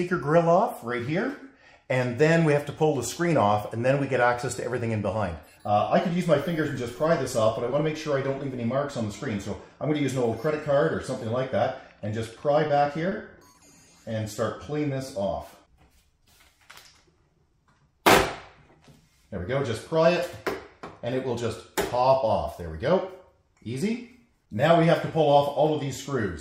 speaker grill off right here, and then we have to pull the screen off, and then we get access to everything in behind. Uh, I could use my fingers and just pry this off, but I want to make sure I don't leave any marks on the screen, so I'm going to use an old credit card or something like that, and just pry back here, and start pulling this off. There we go, just pry it and it will just pop off. There we go, easy. Now we have to pull off all of these screws.